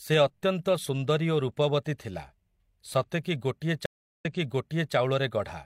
ସେ ଅତ୍ୟନ୍ତ ସୁନ୍ଦରୀ ଓ ରୂପବତୀ ଥିଲା, ସତେକି ଗୋଟିଏ ଚାଉଳରେ ଗଢ଼ା ।